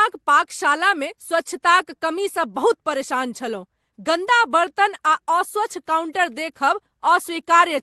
पाकशालामे स्वच्छताक कमीसँ बहुत परेशान छलहुँ। गन्दा बर्तन आ अस्वच्छ काउंटर देखब अस्वीकार्य